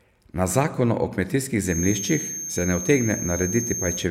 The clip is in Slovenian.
Na zakonu o kmetijskih zemljiščih se ne utegne narediti